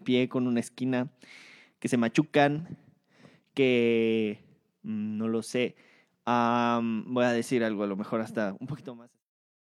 pie con una esquina, que se machucan, que mm, no lo sé. voy a decir algo a lo mejor hasta un poquito más desagradable,